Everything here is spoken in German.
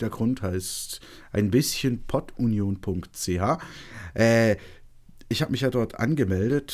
Der Grund heißt ein bisschen podunion.ch. Äh, ich habe mich ja dort angemeldet